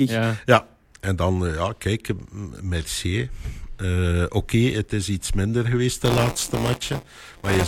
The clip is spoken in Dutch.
ik. Ja, ja. en dan, eh, ja, kijk, Mercier. Eh, oké, het is iets minder geweest de laatste matchen, maar je is